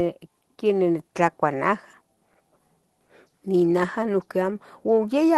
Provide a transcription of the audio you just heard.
quienih nitlacua naha, ninaha noiqui amo u yeh